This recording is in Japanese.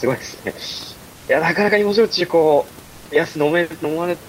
ごいですね。いや、なかなか芋焼酎こう、いや、飲め、飲まれて